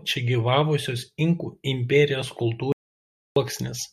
čia gyvavusios Inkų imperijos kultūrinis sluoksnis.